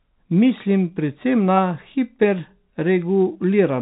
Mislim predvsem na hiperreguliranost.